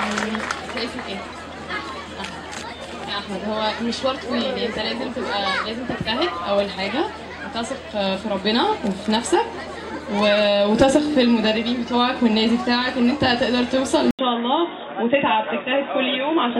احمد هو مشوار طويل يعني انت لازم تبقى لازم تجتهد اول حاجه وتثق في ربنا وفي نفسك وتثق في المدربين بتوعك والنادي بتاعك ان انت هتقدر توصل ان شاء الله وتتعب تجتهد كل يوم عشان